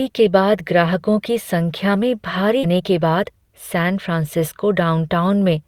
के बाद ग्राहकों की संख्या में भारी आने के बाद सैन फ्रांसिस्को डाउनटाउन में